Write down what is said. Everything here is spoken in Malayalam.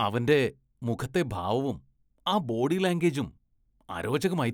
അവന്റെ മുഖത്തെ ഭാവവും ആ ബോഡി ലാംഗ്വേജും അരോചകമായി